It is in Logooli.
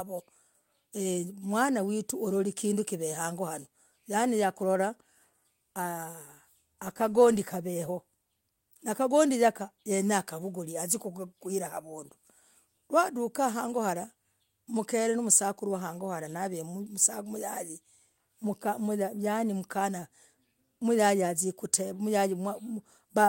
ere mwana wituu uloli kinduu kivehangoo halah yani yakulorah akagondii kavehoo nakagondii yakaa yenyah hakavulii azie ulia avunduu nadukah hang'oo harah mkere no msakuru harah navemm mmsah moyai yani mkanah moyai hanzii kuvullah moyai